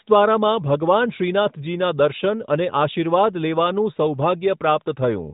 નાથદ્વારામાં ભગવાન શ્રીનાથજીના દર્શન અને આશીર્વાદ લેવાનું સૌભાગ્ય પ્રાપ્ત થયું.